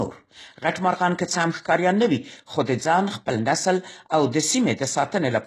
نور. غټ مارغان که څه هم ښکاریان نه وي، خو د ځان، خپل نسل او د سیمې د ساتنې